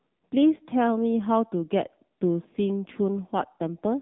please tell me how to get to Sim Choon Huat Temple